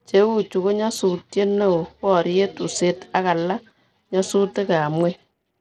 Cheuchu ko nyasutiet neoo, boriet, useet ala ko nyosutik ab nyweny